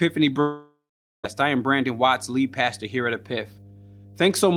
Epiphany Brooklyn's I am Brandon Watts, lead pastor here at Epiph. Thanks so